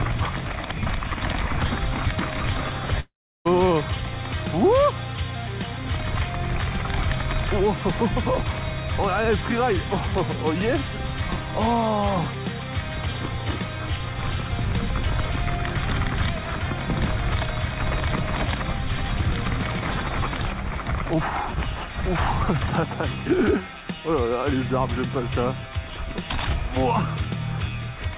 Yo. Wouh. Oh, oh, oh, oh, allez, oh, yes Oh Ouf, ça attaque Oh là là, les arbres, j'aime pas ça oh.